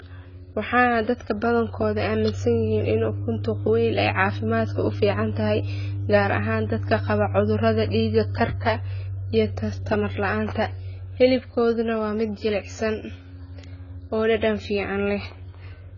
waxaana dadka badankoodu aamminsan yihiin in ukunta quail ay caafimaadka u fiican tahay gaar ahaan dadka qaba cudurrada dhiig karka iyo tamar la’aanta. Hilibkooduna waa mid jilicsan oo dhadhan fiican leh